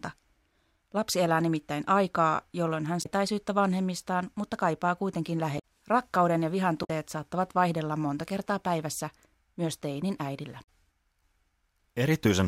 Lapsi elää nimittäin aikaa, jolloin hän etäisyyttä vanhemmistaan, mutta kaipaa kuitenkin läheisyyttä. Rakkauden ja vihan tunteet saattavat vaihdella monta kertaa päivässä, myös teinin äidillä. Erityisen